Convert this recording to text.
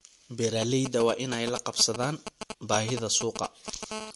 Beeralayda waa inay la qabsadaan baahida suuqa.